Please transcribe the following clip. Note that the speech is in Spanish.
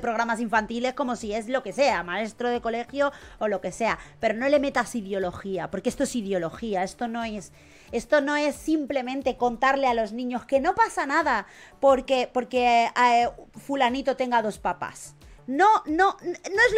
programas infantiles, como si es lo que sea, maestro de colegio o lo que sea, pero no le metas ideología, porque esto es ideología, esto no es esto no es simplemente contarle a los niños que no pasa nada porque porque eh, fulanito tenga dos papás. No, no, no es